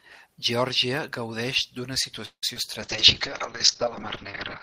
Geòrgia gaudeix d'una situació estratègica a l'est de la Mar Negra.